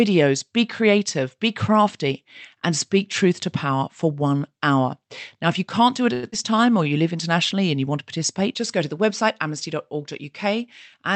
videos, be creative, be crafty, and speak truth to power for one hour. Now, if you can't do it at this time or you live internationally and you want to participate, just go to the website amnesty.org.uk and